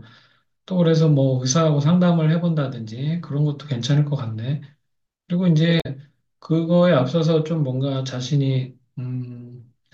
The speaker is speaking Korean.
또 그래서 뭐 의사하고 상담을 해본다든지 그런 것도 괜찮을 것 같네. 그리고 이제 그거에 앞서서 좀 뭔가 자신이 음